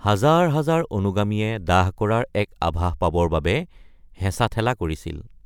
হাজাৰ হাজাৰ অনুগামীয়ে দাহ কৰাৰ এক আভাস পাবৰ বাবে হেঁচা-ঠেলা কৰিছিল।